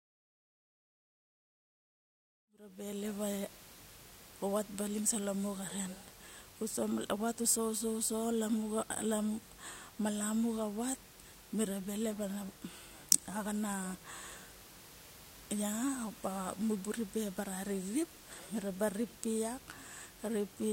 xa niep mo bulus malamu miraba elep a vat baling uso lamo xaren uso uso malamu xa vat miraba elep ana axana ya mubu rebe bara ririp miraba ririp pi yak ririp pi